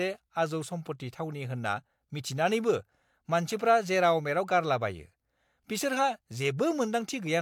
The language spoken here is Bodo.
आजौ-सम्फथि थावनि होनना मिथिनानैबो मानसिफ्रा जेराव-मेराव गारलाबायो! बिसोरहा जेबो मोनदांथि गैया